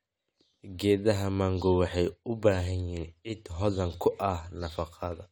Geedaha mango waxay u baahan yihiin ciid hodan ku ah nafaqo.